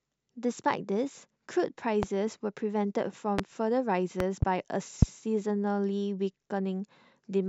despite this crude prices were prevented from further rises by A seasonally weakening demand